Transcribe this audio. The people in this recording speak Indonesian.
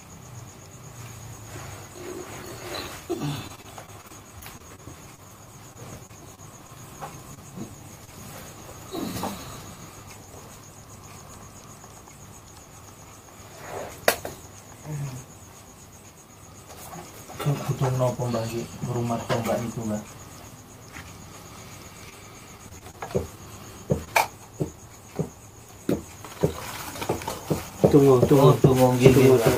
butuh nopo mbak burung marco itu mbak Oh, tunggu, tunggu, tunggu, gigi. Tunggu,